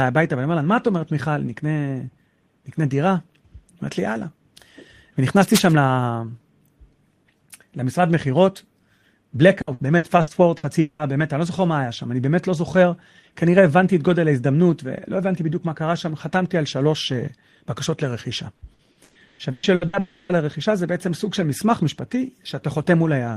הביתה, ואני אומר לה, מה את אומרת מיכל, נקנה, נקנה דירה? היא אומרת לי, יאללה. ונכנסתי שם ל... למשרד מכירות, בלקאוט, באמת פאסט פורד, חצי שעה, באמת, אני לא זוכר מה היה שם, אני באמת לא זוכר, כנראה הבנתי את גודל ההזדמנות ולא הבנתי בדיוק מה קרה שם, חתמתי על שלוש uh, בקשות לרכישה. עכשיו, מי שלא יודע, לרכישה זה בעצם סוג של מסמך משפטי שאתה חותם מול